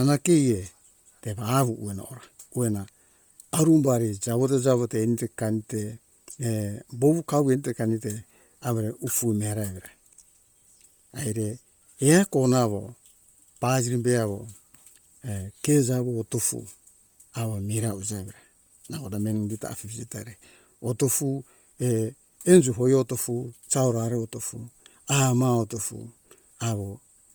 kie tepo hau uena hora uena arubari jawote jawote anta kante err bowu kaue anta kante awo ufu mera ra aire ehako navo paziri be awo err ke jawo otofu awa mirau ujaura nangota meni unduta afiji tari otofu err enjo foio otofu sau ra ro otofu auma otofu awo